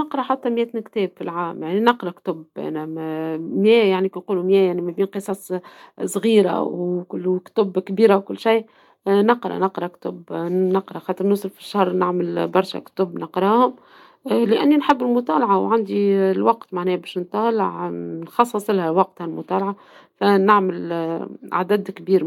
نقرى حتى مئة كتاب في العام ، يعني نقرى كتب أنا ، مية يعني كي نقول مية سما صغيرة وكتب كبيرة ، وكل شي ، نقرى نقرى كتب خاطر نوصل برشا في الشهر نعمل برشا كتب نقراهم لاني نحب المطالعة ، وعندي الوقت باش نطالع نخصصلها وقت المطالعة ، نعمل عدد كبير